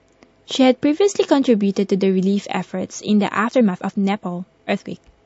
she had previously contributed to the relief efforts in the aftermath of the Nepal earthquake